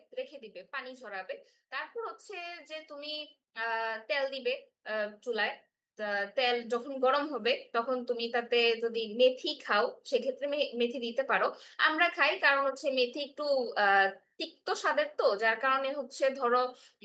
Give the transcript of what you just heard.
রেখে দিবে পানি ঝরাবে তারপর হচ্ছে যে তুমি আহ তেল দিবে আহ, চুলায় তা- তেল যখন গরম হবে তখন তুমি তাতে যদি মেথি খাও সেক্ষেত্রে মে- মেথি দিতে পারো আমরা খাই কারণ হচ্ছে মেথি একটু আহ, তিক্ত স্বাদের তো যার কারণে হচ্ছে ধরো